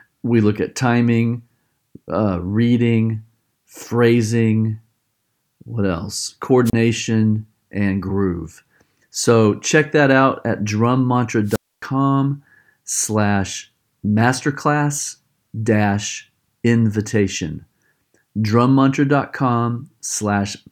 We look at timing, uh, reading, phrasing, what else? Coordination and groove. So check that out at drummantra.com slash masterclass dash invitation. drummantra.com slash